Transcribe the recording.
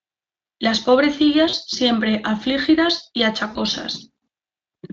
las pobrecillas siempre afligidas y achacosas.